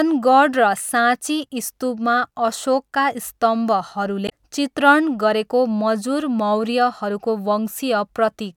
नन्दनगढ र साँची स्तूपमा अशोकका स्तम्भहरूले चित्रण गरेको मजुर मौर्यहरूको वंशीय प्रतीक